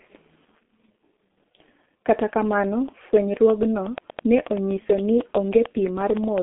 kata kamano, fwenyruogno ne onyiso ni onge pi mar modho